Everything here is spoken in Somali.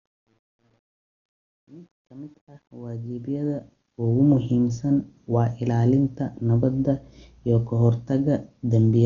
mid kamid ah wajibyada waa kahor taga